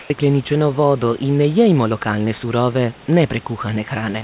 ustekleničeno vodo in ne jejmo lokalne surove, neprekuhane hrane.